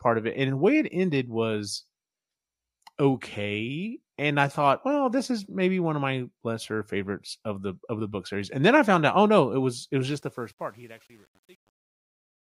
part of it, and the way it ended was okay and I thought, well, this is maybe one of my lesser favorites of the of the book series. And then I found out, oh no, it was it was just the first part. He had actually written a sequel to it,